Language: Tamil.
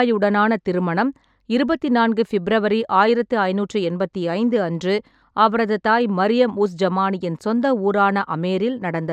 உடனான திருமணம் இருபத்தி நான்கு ஃ'பிப்ரவரி ஆயிரத்தி ஐநூற்றி எண்பத்தி ஐந்து அன்று அவரது தாய் மரியம்-உஸ்-ஜமானியின் சொந்த ஊரான அமேரில் நடந்தது.